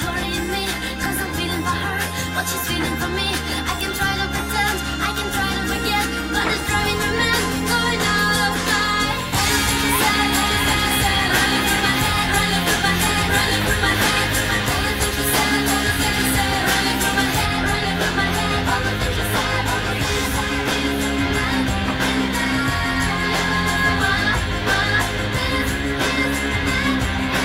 worry me Cause I'm feeling for her What she's feeling for me